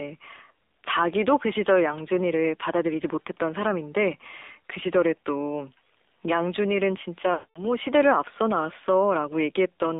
자기도 그 시절 양준일을 받아들이지 못했던 사람인데, 그 시절에 또, 양준일은 진짜 너무 시대를 앞서 나왔어 라고 얘기했던